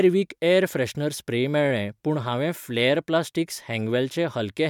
Air Wick air freshener spray मेळ्ळें पूण हांवें फ्लॅर प्लास्टिक्स हँगवेलचे हलके